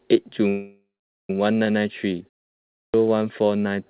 eight June one nine nine three zero one four nine